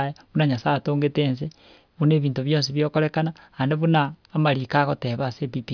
buna nyasaye atongete ense, buna ebinto bionsi bigokorekana, naende buna amariko agoteba ase ebibiria